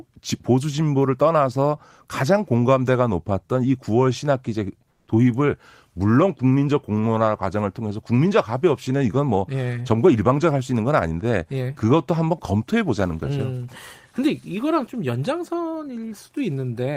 보수 진보를 떠나서 가장 공감대가 높았던 이 9월 신학기제 도입을 물론 국민적 공론화 과정을 통해서 국민적 합의 없이는 이건 뭐 예. 정부가 일방적 할 수 있는 건 아닌데 예. 그것도 한번 검토해 보자는 거죠. 음. 근데 이거랑 좀 연장선일 수도 있는데